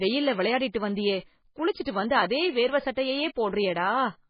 வெயில்ல வெளையாடிட்டு வந்தியே... குளிச்சுட்டு வந்து, அதே வேர்வ சட்டையையே, போடுறியேடா...